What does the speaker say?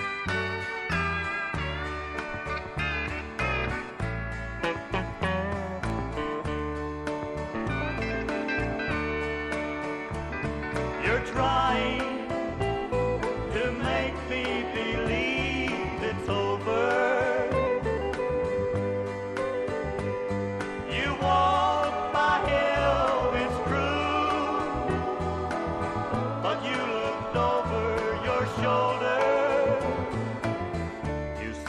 You're trying.